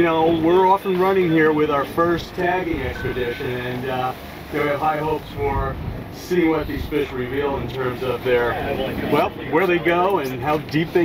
know, we're off and running here with our first tagging expedition and uh, you know, we have high hopes for seeing what these fish reveal in terms of their, well, where they go and how deep they